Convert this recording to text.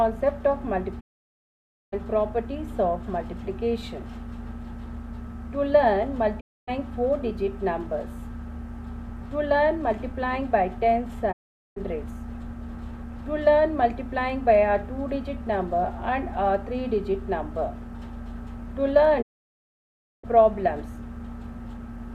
concept of multiplication and properties of multiplication. To learn multiplying 4 digit numbers. To learn multiplying by tens and hundreds. To learn multiplying by a 2 digit number and a 3 digit number. To learn problems.